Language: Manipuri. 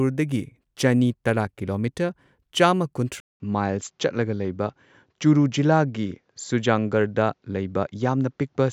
ꯖꯢꯄꯨꯔꯗꯒꯤ ꯆꯅꯤ ꯇꯔꯥ ꯀꯤꯂꯣꯃꯤꯇꯔ ꯆꯥꯝꯃ ꯀꯨꯟꯊ꯭ꯔꯥ ꯃꯥꯏꯜꯁ ꯆꯠꯂꯒ ꯂꯩꯕ ꯆꯨꯔꯨ ꯖꯤꯂꯥꯒꯤ ꯁꯨꯖꯟꯒꯔꯗꯥ ꯂꯩꯕ ꯌꯥꯝꯅ ꯄꯤꯛꯄ